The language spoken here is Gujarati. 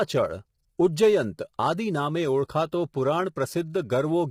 ઉજ્જયંત આદિ નામે ઓળખાતો પુરાણ પ્રસિદ્ધ ગરવો